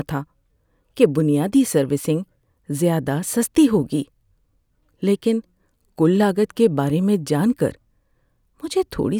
تھا کہ بنیادی سروسنگ زیادہ سستی ہوگی لیکن کُل لاگت کے بارے میں جان کر مجھے تھوڑی